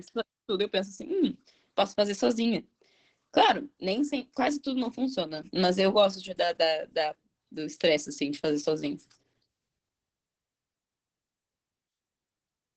mistura de tudo, eu penso assim, hum, posso fazer sozinha. Claro, nem sem- quase tudo não funciona, mas eu gosto de, dar da, da- do estresse, assim, de fazer sozinho.